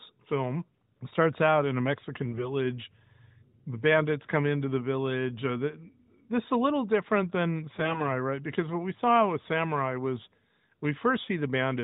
film starts out in a Mexican village. The bandits come into the village. Uh, the, this is a little different than Samurai, right? Because what we saw with Samurai was we first see the bandits.